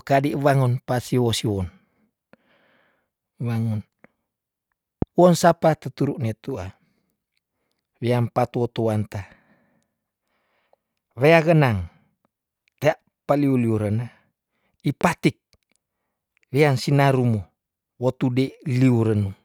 kadi wangon pasiwo- siwon, wangen won sapa teturu netua weam patou tuanta, weagenang tea paliu liuren ipatik wean sina rumu wotude liuren,